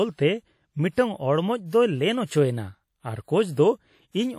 ᱵᱚᱞᱛᱮ ᱢᱤᱫᱴᱟᱝ ᱚᱲᱢᱚᱡ ᱫᱚᱭ ᱞᱮᱱ ᱚᱪᱚᱭᱮᱱᱟ ᱟᱨ ᱠᱳᱪ ᱫᱚ ᱤᱧ